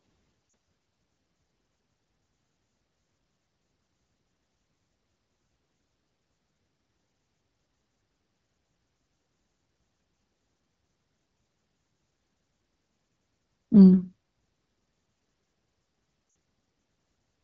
Hum,